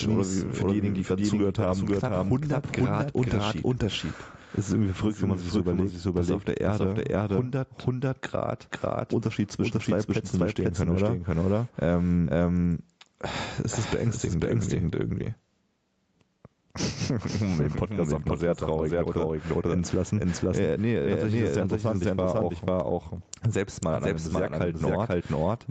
Mathe-Genies oder für diejenigen, die gerade zugehört haben, knapp 100 Grad Unterschied. Es ist irgendwie verrückt, wenn man sich so überlegt, dass auf der Erde 100 Grad Unterschied zwischen zwei Plätzen bestehen können, oder? Ähm, es ist beängstigend irgendwie. um den Podcast auf einer sehr traurigen Note enden zu lassen. Äh, nee, tatsächlich ist es sehr interessant. Ich war auch selbst mal an einem sehr kalten Ort,